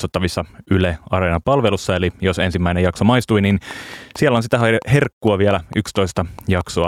katsottavissa Yle Areena palvelussa, eli jos ensimmäinen jakso maistui, niin siellä on sitä herkkua vielä 11 jaksoa